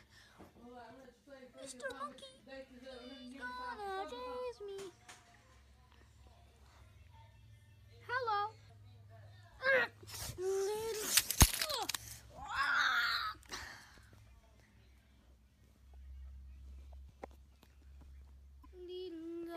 Mr. Monkey gonna chase me. Hello. Little, Little